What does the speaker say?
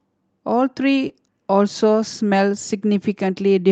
all three also smell significantly